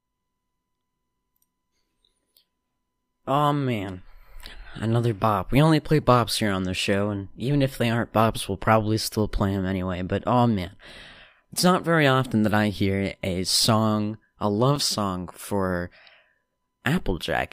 Oh man, another Bob. We only play Bobs here on the show, and even if they aren't Bobs, we'll probably still play them anyway. But oh man, it's not very often that I hear a song, a love song for Applejack.